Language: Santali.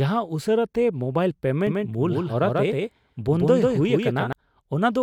ᱡᱟᱦᱟᱸ ᱩᱥᱟᱹᱨᱟᱛᱮ ᱢᱚᱵᱟᱭᱤᱞ ᱯᱮᱢᱮᱱᱴ ᱢᱩᱞ ᱦᱚᱨᱟᱛᱮ ᱵᱚᱱᱚᱫᱚᱭ ᱦᱩᱭ ᱟᱠᱟᱱᱟ ᱚᱱᱟ ᱫᱚ